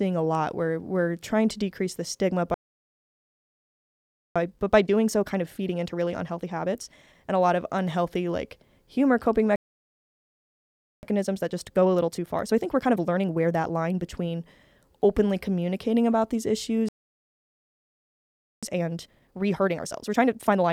seeing a lot where we're trying to decrease the stigma by but by doing so kind of feeding into really unhealthy habits and a lot of unhealthy like humor coping mechanisms that just go a little too far. So I think we're kind of learning where that line between openly communicating about these issues and re-hurting ourselves. We're trying to find the line